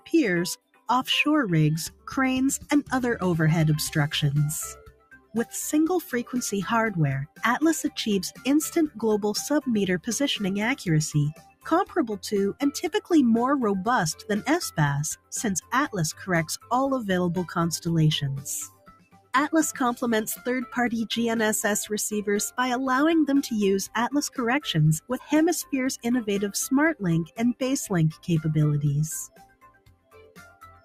piers, offshore rigs, cranes, and other overhead obstructions. With single frequency hardware, Atlas achieves instant global submeter positioning accuracy, comparable to and typically more robust than SBAS, since Atlas corrects all available constellations. Atlas complements third party GNSS receivers by allowing them to use Atlas corrections with Hemisphere's innovative SmartLink and BaseLink capabilities.